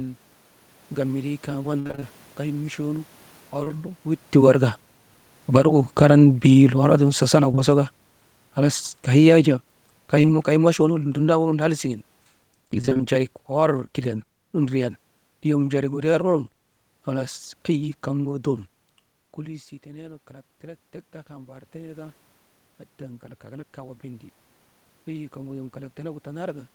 gambarii kaa wannaraka kaŋnu muchoo nu hor wittiwar ka, barigu karan biil hor adil suŋ sasalak wosoka, halas kay yak jaa, kay machuunu dumnan lal siŋen, lizam jarik hor kidiyan ndriyan yom jarik windriyarnun halas eyi kaŋgu dum koliisii teneenu kalak tenek tek taa kaa, mbaar taa kaa, hadawaŋ kalak kakalak kaa wabayindi eyyi kaŋgu dum kalak tenegu tanar ka,